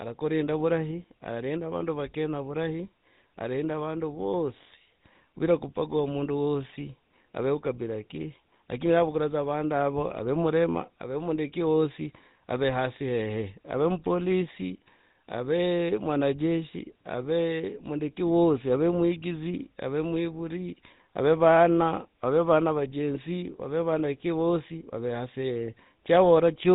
arakulinda vulahi, alalinda vandu va kenya vulahi alalinda vandu vosi vwira kubagua mundu wosi ave wo kabila ki lakini avakura avandi, ava, ave muremo, ave mundu ki wosi ave hosi hehe. Ave mupolisi. ave mwanajeshi ave mundu ki wosi ave mwekidzi ave mwivuli. ave vana ave van ava gno vave vana ki vosi vave hosi hehe chavora